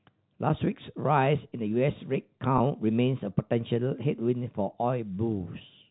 last week's rise in the U S rig count remains a potential headwind for oil bulls